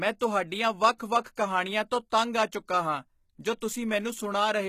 ਮੈਂ ਤੁਹਾਡੀਆਂ ਵੱਖ ਵੱਖ ਕਿਹਾਣੀਆਂ ਤੋਂ ਤੰਗ ਆ ਚੁੱਕਾ ਹਾਂ ਜੋ ਤੁਸੀਂ ਮੈਨੂੰ ਸੁਣਾ ਰਹੇ